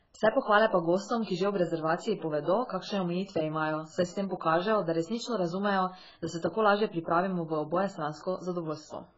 Vse pohvale pa gostom, ki že ob rezervaciji povedo, kakšne omejitve imajo, saj s tem pokažejo, da resnično razumejo, da se tako lažje pripravimo v obojestransko zadovoljstvo.